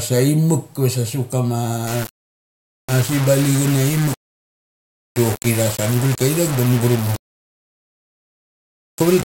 sai muk vasa sava kama asibali chana im muk doki tha sa cha cha ma nugul ka ithak sa cha nugul ka itak sa mugurup ngo. Kaval